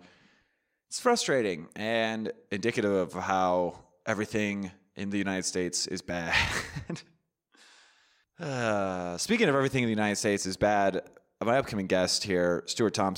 It's frustrating and indicative of how everything in the United States is bad. uh, speaking of everything in the United States is bad, my upcoming guest here, Stuart Thompson,